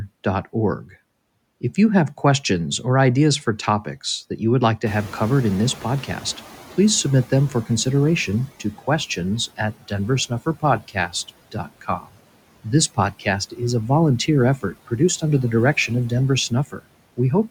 bornofwater.org. If you have questions or ideas for topics that you would like to have covered in this podcast, please submit them for consideration to questions at denversnufferpodcast.com. This podcast is a volunteer effort produced under the direction of Denver Snuffer. We hope